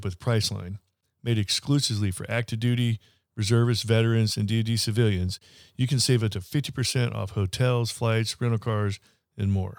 with Priceline, made exclusively for active duty, reservists, veterans, and DoD civilians. You can save up to 50% off hotels, flights, rental cars, and more.